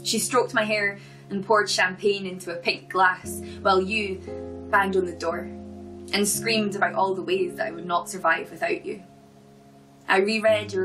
She stroked my hair and poured champagne into a pink glass while you banged on the door and screamed about all the ways that I would not survive without you. I reread your